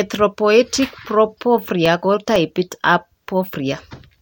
Erythropoetic protoporphyria ko taipit ab porphyria